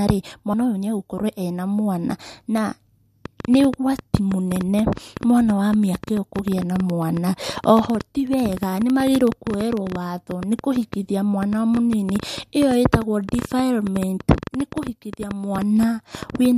rĩ, mwana ũyũ nĩagũkorwo ena mwana na nĩ ũgwati mũnene mwana wa mĩaka ĩyo kũgĩa na mwana. Oho ti wega, nĩmagĩrĩirwo kuoyerwo wothe nĩkũhikithia mwana mũnini. Ĩyo ĩtagwo defilement nĩkũhikithia mwana wĩna